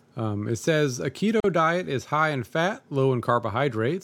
Um, it says a keto diet is high in fat, low in carbohydrates,